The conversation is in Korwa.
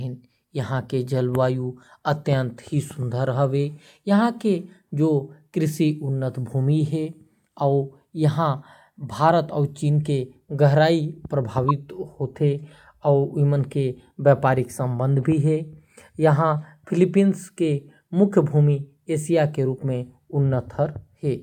ल अमेरिका ल दे दीस।